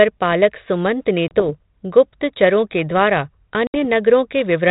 नगरपालक सुमंत ने तो, गुप्त चरों के द्वारा, अन्य नगरों के विवरण